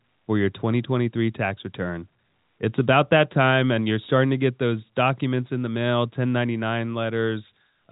for your 2023 tax return. It's about that time, and you're starting to get those documents in the mail, 1099 letters,